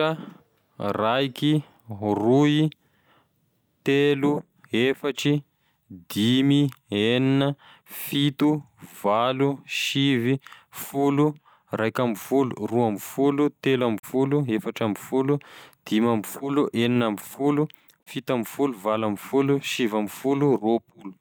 raiky, roy, telo, efatry, dimy, enigny, fito, valo, sivy, folo, raiky amby folo, roa amby folo, telo amby folo, efatry amby folo, dimy amby folo, enigny amby folo, fito amby folo, valo amby folo, sivy amby folo, roapolo.